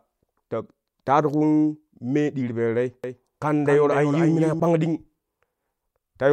ta ta adkuun mee ɗii ti po terei kan ta yooro an yiu minai kpang ɗing ta